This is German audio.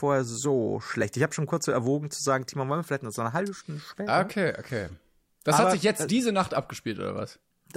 vorher so schlecht. Ich habe schon kurz so erwogen zu sagen, Timon, wollen wir vielleicht noch so eine halbe Stunde später? Okay, okay. Das Aber, hat sich jetzt diese Nacht abgespielt, oder was?